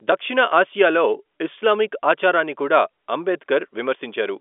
దక్షిణ ఆసియాలో ఇస్లామిక్ ఆచారాన్ని కూడా అంబేద్కర్ విమర్శించారు.